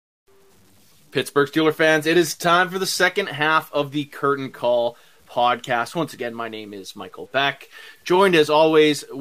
Pittsburgh Steeler fans, it is time for the second half of the curtain call podcast. Once again, my name is Michael Beck, joined as always